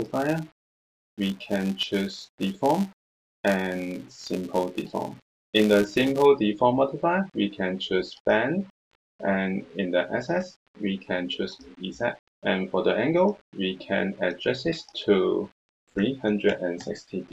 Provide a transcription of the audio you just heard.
modifier. We can choose deform and simple deform. In the simple deform modifier, we can choose bend and in the axis, we can choose exact. And for the angle, we can adjust it to 360